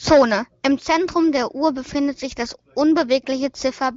Zone: Im Zentrum der Uhr befindet sich das unbewegliche Zifferblatt